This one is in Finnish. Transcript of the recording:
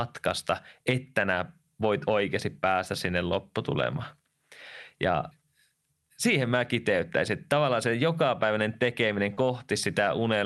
matkasta, että nämä voit oikeasti päästä sinne lopputulemaan. Ja siihen mä kiteyttäisin, että tavallaan se jokapäiväinen tekeminen kohti sitä unelmaa